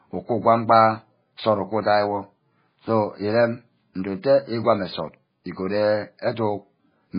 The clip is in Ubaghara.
uku gwam gba nsort uku dia wor so irem ndo-nte ngwam nsort ígoat educk